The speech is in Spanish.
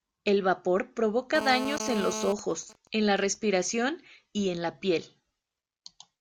El vapor provoca daños en los ojos, en la respiración y en la piel.